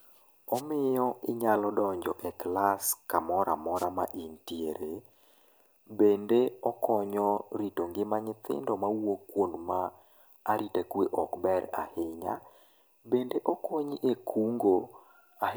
omiyo inyalo donjo e class kamora mora ma intiende bende okonyo rito nyima nyithindo ma wuok kuonde ma arita kwe okber ahinya, bende okonyi e kungo'